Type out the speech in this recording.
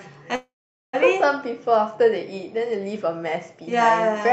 cause some people after they eat then they leave a mess behind